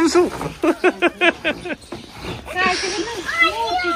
सू तो,